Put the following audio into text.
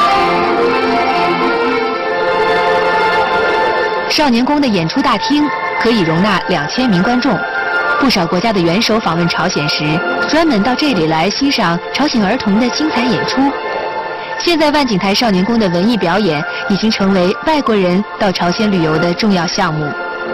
少年宫的演出大厅可以容纳两千名观众，不少国家的元首访问朝鲜时，专门到这里来欣赏朝鲜儿童的精彩演出。现在，万景台少年宫的文艺表演已经成为外国人到朝鲜旅游的重要项目。